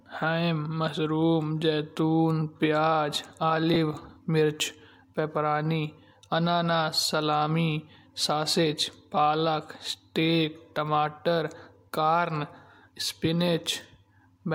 हायम मशरूम, जैतून, प्याज, अलाइव, मिर्च, पिपरानी, बनाना, सलामी, सेज, पालक, टमाटर, कार्न, स्पिनच,